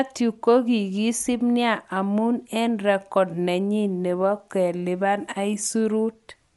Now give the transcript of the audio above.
Mathew kokokisip nia amun eng record nenyin nebo kelipan isurut.